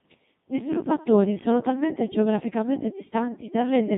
Gli sviluppatori sono talmente geograficamente distanti da rendere